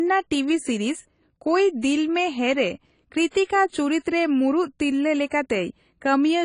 ᱛᱟᱱᱱᱟ TV series ᱠᱳᱭ ᱫᱤᱞ ᱢᱮ ᱦᱮᱭᱼᱨᱮ ᱠᱨᱤᱛᱤᱠᱟ ᱪᱩᱨᱤᱛ ᱨᱮ ᱢᱩᱲᱩᱫ ᱛᱤᱨᱞᱟᱹ ᱞᱮᱠᱟᱛᱮᱭ ᱠᱟᱹᱢᱤᱭᱟ